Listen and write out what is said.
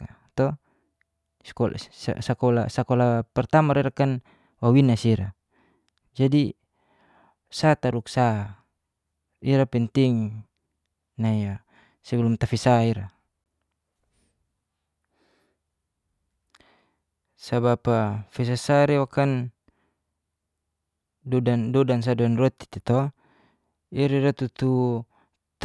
a to. sakolah sakolah pertama ra irakan wawina si ira. jadi, sa taruk sa ira penting nai a sebelum tafisa ira. sabab a fisasa irakan dodan dodan sa dodan roti te to, ira ra tutuuuu